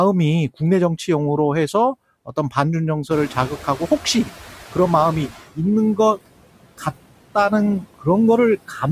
마음이 국내 정치 용어로 해서 어떤 반준 정서를 자극하고 혹시 그런 마음이 있는 것 같다는 그런 거를